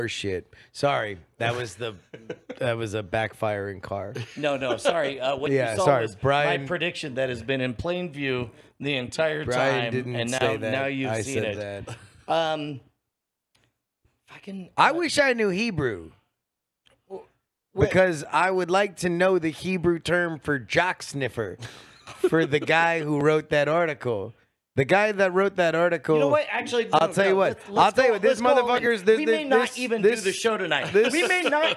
Horseshit. Sorry, that was the that was a backfiring car. no, no. Sorry, uh, what Yeah, you saw sorry, was Brian- my prediction that has been in plain view the entire Brian time, didn't and now say that. now you've I seen said it. that. Um, fucking. I uh, wish I knew Hebrew Wait. because I would like to know the Hebrew term for jock sniffer for the guy who wrote that article. The guy that wrote that article. You know what? Actually, I'll tell you what. I'll tell you what. This motherfucker's. This, we may not even do the show tonight. we may not